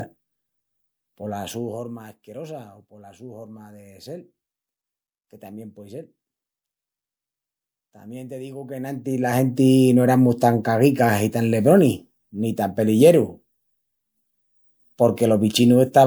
pola su horma esquerosa o pola su horma de sel, que tamién puei sel. Tamién te digu qu'enantis la genti no eramus tan caguicas i tan lebronis, ni tan pelillerus, porque los bichinus estavan